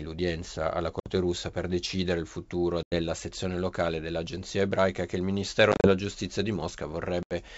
l'udienza alla Corte russa per decidere il futuro della sezione locale dell'agenzia ebraica che il Ministero della Giustizia di Mosca vorrebbe